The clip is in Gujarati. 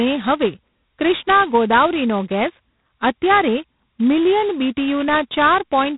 હવે, ક્રિષ્ના ગોદાવરીનો ગેસ, અત્યારે મિલિયન બીટીયુના ચાર પોઇન્ટ